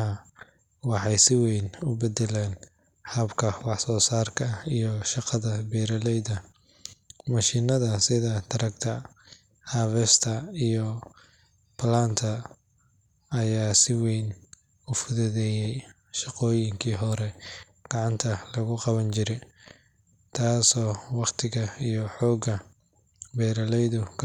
waxay si weyn u beddeleen habka wax-soo-saarka iyo shaqada beeraleyda. Mashiinnada sida tractors, harvesters iyo planters ayaa si weyn u fududeeyay shaqooyinkii hore gacanta lagu qaban jiray, taasoo waqtiga iyo xoogga beeraleyda ka